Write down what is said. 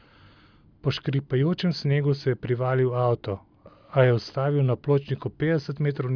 Po škripajočem snegu se je privalil avto, a je ustavil na pločniku petdeset metrov